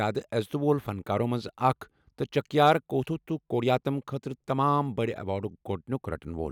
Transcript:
زیادٕ عزتہٕ وول فنکارو منٛز اکھ تہٕ چکیار کوتھو تہٕ کوڈیاتم خٲطرٕ تمام بٔڑ ایوارڈٕک گۄدٕنِک رٹن وول۔